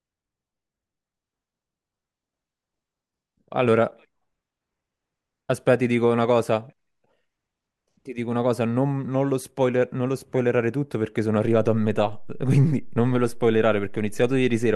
Allora, Aspetta, ti dico una cosa. Ti dico una cosa, non, non lo spoiler- non lo spoilerare tutto perché sono arrivato a metà, quindi non me lo spoilerare perché ho iniziato ieri sera,